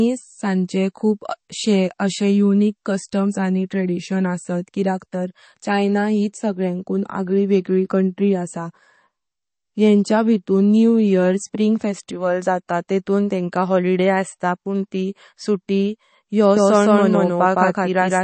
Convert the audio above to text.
सान्हे खूप शे आहें युनीक कस्टम्स आणि ट्रेडीशन आसा किद्याक तर चायना यीत सगळ्यानकुं आंग्ली वेग्ली कंट्री आसा। य्यांच्या भितुन न्यु ईयर (स्प्रिंग फेस्टिवल) जाता, तेतू तेंका हॉलिडे आसा पण ती हॉलिडे ये सां मानपाक खातीर आसा,